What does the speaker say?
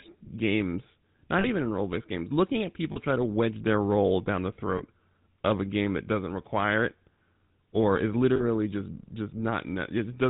games, not even in role based games. Looking at people try to wedge their role down the throat of a game that doesn't require it, or is literally just just not it just doesn't